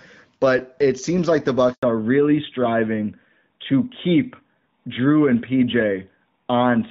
But it seems like the Bucks are really striving to keep Jrue and PJ on